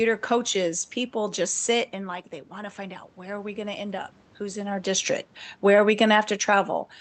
coaches, people just sit and like they want to find out where are we going to end up? Who's in our district? Where are we going to have to travel?